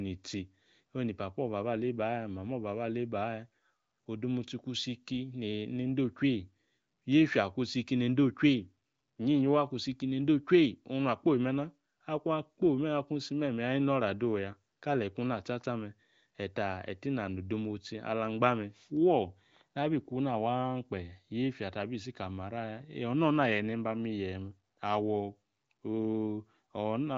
na tsi oni papo aba le ba aya ni mamo̱ baba le ba ayo ko odomotsi kung isi ki nendo chwi ee ki yiefya kung isi ki nendo chwi ee. Inyiyi waa kung isi ki nendo chwi ee ong nu akpo mena̱ Akung isi me̱me̱ya inoro̱ adowu ya keleeyi kuna tsatsa me̱ eta ina no odomotsi ala angba me̱. Fuo abi kuna waa kpe yiefya tabi isi kali maro̱ aya. Onona yie̱e̱ neni ba mi yie̱e̱ me̱